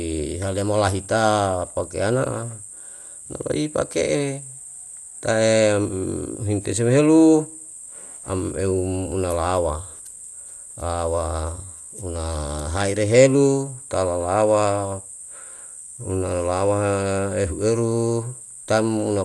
alemolahita pakiayana, ta ipake ta'e rintisem helu, am eu hunalawa, lawa huna haire helu tala lawa unalawa ehueru tam una